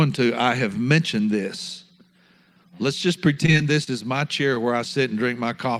to. I have mentioned this. Let's just pretend this is my chair where I sit and drink my coffee